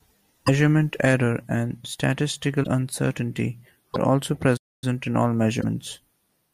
Measurement error and statistical uncertainty are also present in all measurements.